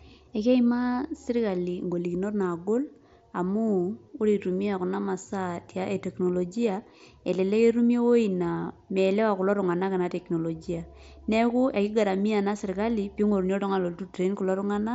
Ekeimaa serkali ngolikinot naagol amuu ore eitumiya kuna masaa e teknolojia, elelek etumi ewueji naa meelewa kulo tunganak ena teknolojia neeku ekeigaramia ena serkali pee eingoruni oltungani olotu aiutureen kulo tunganak